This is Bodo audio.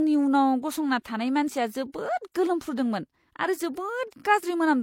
आंनि उनाव गसंना थानाय मानसिया जोबोद गोलोमफ्रुदोंमोन आरो जोबोद गाज्रि मोनामदोंमोन।